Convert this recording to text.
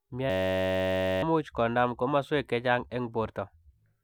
Miandap komuuch konam komaswek chechang eng portoo.